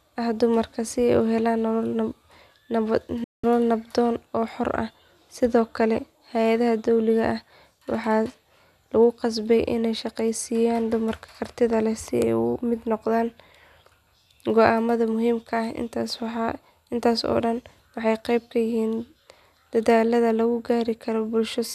ah dumarka si ay u helaan nolol nabdoon oo xor ah. Sidoo kale, hay’adaha dowliga ah waxaa lagu qasbay in ay shaqaaleysiiyaan dumarka kartida leh si ay uga mid noqdaan go’aamada muhiimka ah. Intaas oo dhan waxay qayb ka yihiin dadaallada lagu gaari karo bulsho